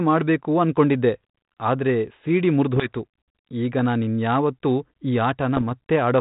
ಆಡ್ಬೇಕು ಅನ್ಕೊಂಡಿದ್ದೆ, ಆದ್ರೆ ಸಿ.ಡಿ. ಮುರ್ದ್ಹೋಯ್ತು. ಈಗ ನಾನ್ ಇನ್ಯಾವತ್ತೂ ಈ ಆಟನ ಮತ್ತೆ